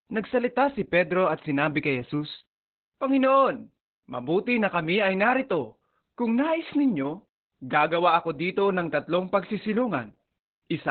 Nagsalita si Pedro at sinabi kay Jesus, Panginoon, mabuti na kami ay narito. Kung nais ninyo, gagawa ako dito ng tatlong pagsisilungan. Isa